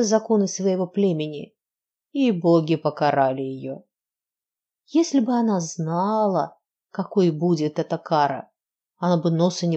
законы своего племени, и боги покарали ее. Если бы она знала, какой будет эта кара, она бы носа не